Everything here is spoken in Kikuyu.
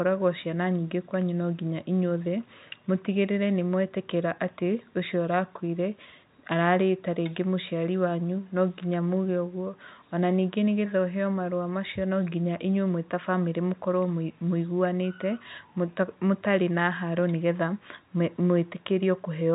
mũkoragwo ciana nyingĩ kwanyu no nginya inyuothe mũtigĩrĩre nĩ mwetĩkĩra atĩ ũcio ũrakuire ararĩ ta rĩngĩ mũciari wanyu, no nginya muge ũguo, ona ningĩ nĩ getha ũheo marũa macio no nginya inyuĩ mwĩ ta bamĩrĩ mũkorwo mũiguanĩte, mũtarĩ na haro nĩ getha mwĩtĩkĩrio kũheo